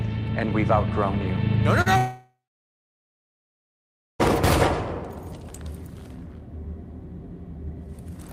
and we've outgrown you. No, no, no!